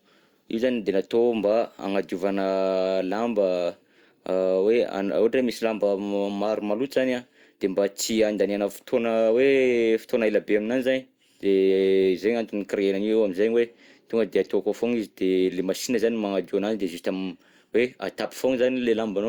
io zany de natao mba hagnadiovana lamba, hoe, ohatra hoe misy lamba maro maloto zany an, dia mba tsy handaniana fotoana hoe fotoana elabe aminanjy zay, de zay ny antony nicréena an'io amizay hoe tonga de atao akao foagna izy de le machine zany magnadio ananjy de juste m- hoe atapy foagna zany le lambanao